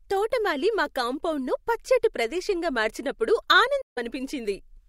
తోటమాలి మా కాంపౌండును పచ్చటి ప్రదేశంగా మార్చినప్పుడు ఆనందమనిపించింది.